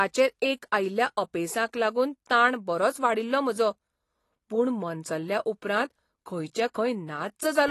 एकाचेर एक आयिल्ल्या अपेसांक लागून ताण बरोच वाडिल्लो म्हजो, पूण मनसल्ल्या उपरांत खंयचे खंय नाच्च जालो